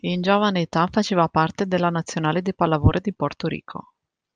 In giovane età faceva parte della nazionale di pallavolo di Porto Rico.